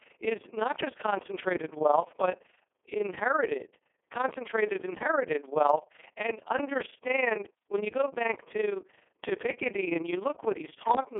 is not just concentrated wealth, but inherited, concentrated inherited wealth. And understand when you go back to to Piketty and you look what he's talking